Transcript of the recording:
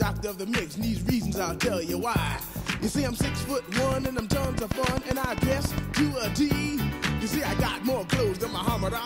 doctor of the mix, and these reasons I'll tell you why. You see, I'm six foot one, and I'm tons of fun, and I dress to a T. You see, I got more clothes than Muhammad